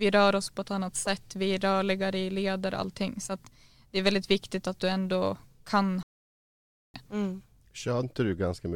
vi rör oss på ett annat sätt, vi är rörligare i leder allting. Så det är väldigt viktigt att du ändå kan med. Mm. Kör inte du ganska